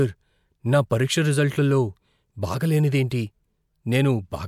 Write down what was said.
నా పరీక్ష రిజల్ట్లలో బాగాలేనిదేంటి? నేను